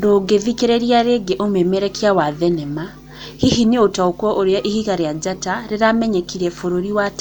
Ndũngithikĩria rĩngĩ ũmemerekia wa thenema, Hihi nĩũtaũkwo ũrĩa ihiga rĩa njata kĩramenyekire bũrũri wa